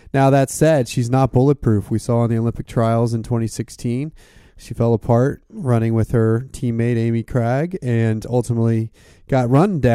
Now, that said, she's not bulletproof. We saw in the Olympic trials in 2016, she fell apart running with her teammate Amy Cragg, and ultimately got run down